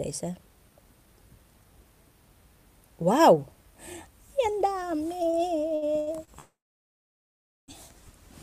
guys, ha? Wow! Ay, ang dami!